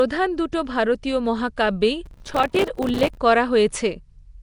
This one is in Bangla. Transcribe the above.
প্রধান দুটো ভারতীয় মহাকাব্যেই, ছঠের উল্লেখ করা হয়েছে।